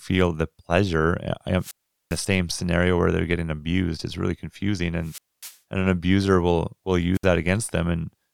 feel the pleasure eh, same scenario where they're getting abused. It's really confusing, and and an abuser will will use that against them. And